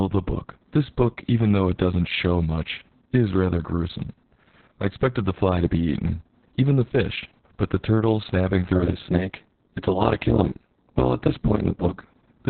of the book. This book, even though it doesn't show much, is rather gruesome. I expected the fly to be eaten, even the fish, but the turtle snapping through a snake, it's a lot of killing. Well, at this point in the book,